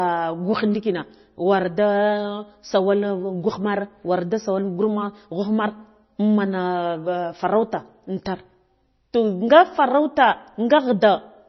gugh ndiking wur da sawul gugh mar warda sawal gur mar gugh mar mana farauta intar to nga farauta nga ghida